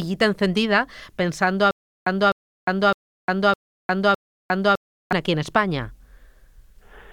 bombillita encendida pensando a aquí en España.